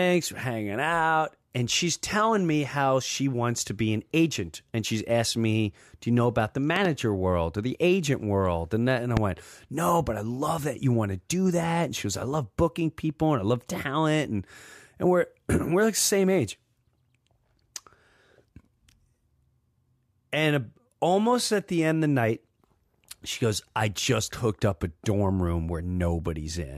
We're hanging out. And she's telling me how she wants to be an agent. And she's asking me, Do you know about the manager world or the agent world? And, that, and I went, No, but I love that you want to do that. And she goes, I love booking people and I love talent. And, and we're, we're like the same age. And almost at the end of the night, she goes, I just hooked up a dorm room where nobody's in.